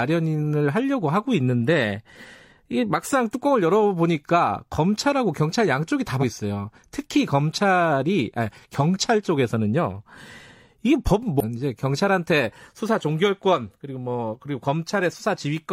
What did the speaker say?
마련을 하려고 하고 있는데, 이게 막상 뚜껑을 열어보니까 검찰하고 경찰 양쪽이 다 있어요. 특히 검찰이, 아니, 경찰 쪽에서는요. 이게 법뭐 이제 경찰한테 수사 종결권 그리고 뭐 그리고 검찰의 수사 지휘권